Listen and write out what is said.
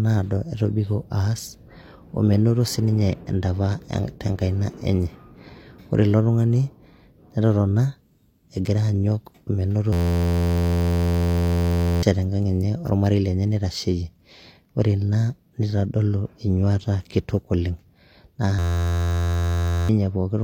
naado omenoto sii ninye entapa tenang enye . Ore ilo tungani netotona egira anyok omenoto neshet enkang enye olmarei lenye neitasheyie. Ore ina neitodolu enyuata kitok oleng naa ninye pooki